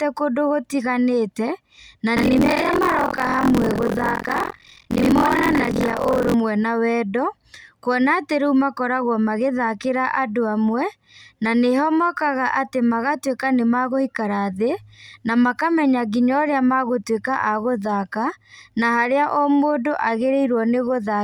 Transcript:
kũndũ gũtiganĩte, nanĩme rĩrĩa maroka hamwe gũthaka, nĩmonanagia ũrũmwe na wendo, kuona atĩ rĩũ makoragwo magĩthakĩra andũ amwe, na nĩho mokaga atĩ magatuĩka nĩmagũikara thĩ, namakamenya nginya arĩa magũtuĩka a gũthaka, na harĩa o mũndũ agĩrĩirwo nĩgũthakĩra,